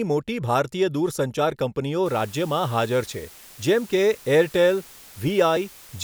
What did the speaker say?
મોટી ભારતીય દુરસંચાર કંપનીઓ રાજ્યમાં હાજર છે, જેમ કે એરટેલ, વીઆઇ,